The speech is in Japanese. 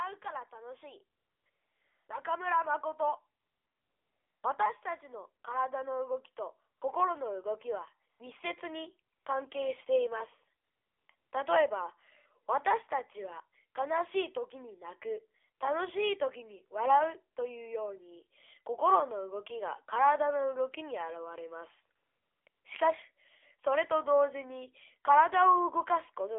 うから楽しい。中村誠。私たちの体の動きと心の動きは密接に関係しています。例えば、私たちは悲しい時に泣く、楽しい時に笑うというように、心の動きが体の動きに現れます。しかし、それと同時に体を動かすこと